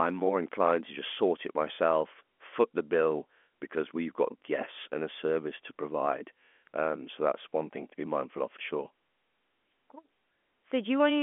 I'm more inclined to just sort it myself, foot the bill, because we've got guests and a service to provide. Um, so that's one thing to be mindful of for sure. Cool. So do you want